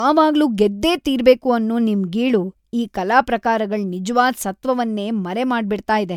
ಯಾವಾಗ್ಲೂ ಗೆದ್ದೇ ತೀರ್ಬೇಕು ಅನ್ನೋ ನಿಮ್ ಗೀಳು ಈ ಕಲಾ ಪ್ರಕಾರಗಳ್ ನಿಜ್ವಾದ್ ಸತ್ತ್ವವನ್ನೇ ಮರೆಮಾಡ್ಬಿಡ್ತಾ ಇದೆ.